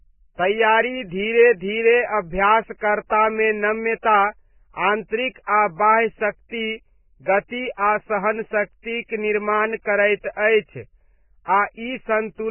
तैआरी धीरे धीरे अभ्यासकर्तामे नम्यता, आन्तरिक आ बाह्य शक्ति, गति आ सहनशक्तिक निर्माण करैत अछि आ ई सन्तुलन